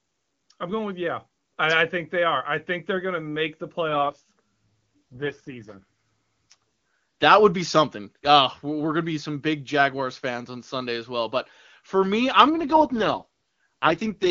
I'm going with yeah. I, I think they are. I think they're going to make the playoffs this season that would be something. Ah, we're going to be some big Jaguars fans on Sunday as well. But for me, I'm going to go with no. I think they